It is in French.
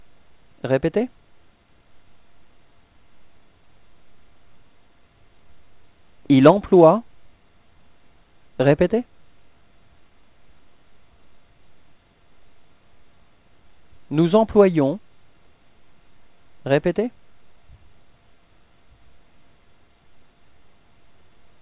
répéter Il emploie… Répétez. Nous employons… Répétez.